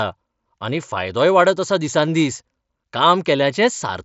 आनी फायदोय वाडत आसा दिसान दीस. काम केल्ल्याचें सार्थक